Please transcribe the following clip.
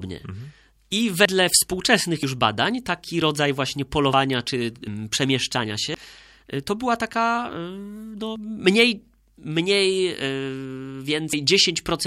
Mhm. I wedle współczesnych już badań, taki rodzaj właśnie polowania czy przemieszczania się, y, to była taka y, no, mniej, mniej y, więcej 10%